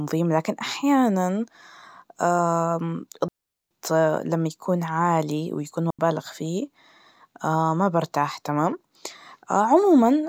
وتنظيم لكن أحياناً, الضغط لما يكون عالي ويكون مبالغ فيه ما برتاح, تمام؟ عموماً